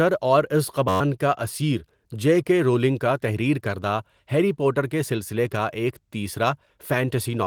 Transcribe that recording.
اور اژقبان کا اسیر جے کے رولنگ کا تحریر کردہ ہیری پوٹر کے سلسلہ کا ایک تیسرا فینٹسی